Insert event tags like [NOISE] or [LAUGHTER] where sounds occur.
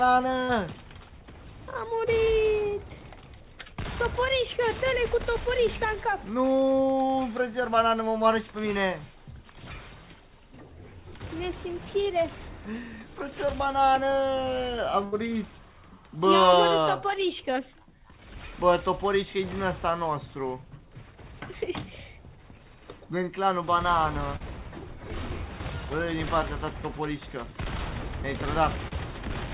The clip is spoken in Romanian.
banana. Am murit! Toporișca, dă cu toporișca în cap. Nu, frățier banană, mă moară și pe mine. Nesimțire. Frățior banană, a murit. Bă. Eu am Bă, toporișca e din asta nostru. [LAUGHS] din clanul banană. Bă, din partea ta toporișcă. Ne-ai trădat.